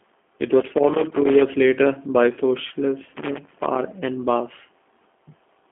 It was followed two years later by Socialisme Par En Bas.